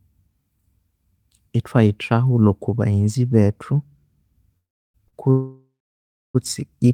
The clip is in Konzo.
ithwayithahulha okwa baghenzi bethu kutse